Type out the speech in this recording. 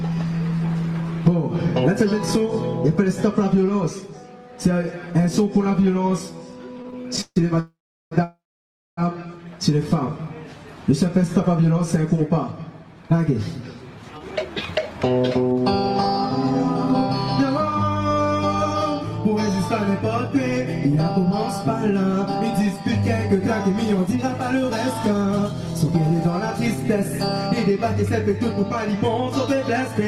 semaine de son, il appelle Stop la violence. C'est un son pour la violence C'est les madames, c'est les femmes. Le s'appelle Stop la violence, c'est un combat. Regardez. Pour résister à n'importe il la commence par là. Il dispute quelques claques et mi, on dira pas le reste. Son pied est dans la et Les débats qui tout pour pas l'immense on